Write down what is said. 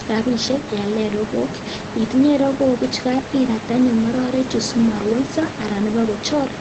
rabisiek iale rokook itinye rokook chukai irat anyun ngororek simarwoiso anan nebo kochor